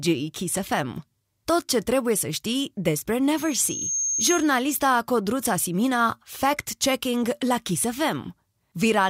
KissFM. Tot ce trebuie să știi despre Never See. Jurnalista Codruța Simina, fact-checking la Kiss FM. Viral